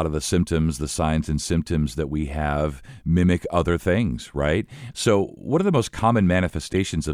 of the symptoms, the signs and symptoms that we have mimic other things, right? So, what are the most common manifestations of